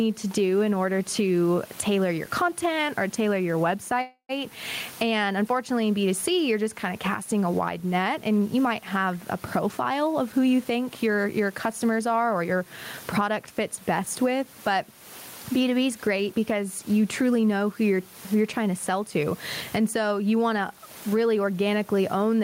need to do in order to tailor your content or tailor your website. And unfortunately, in B2C, you're just kind of casting a wide net and you might have a profile of who you think your your customers are or your product fits best with, but B2B is great because you truly know who you're who you're trying to sell to. And so you want to really organically own the